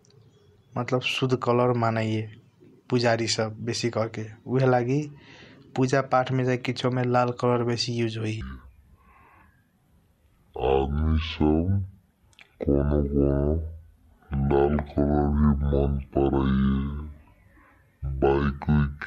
मतलब सुध कलर मनैय पुजारी सब बेसी करके उहएलागी पूजा पाठ मे चाही किसियों मे लाल कलर उसए होइया। आदमी सब कॉनो कॉनो लाल कलर मान पारैया बाइक